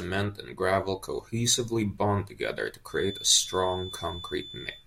Cement and Gravel cohesively bond together to create a strong concrete